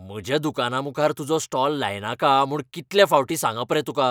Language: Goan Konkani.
म्हज्या दुकानामुखार तुजो स्टॉल लायनाका म्हूण कितलें फावटीं सांगप रे तुका?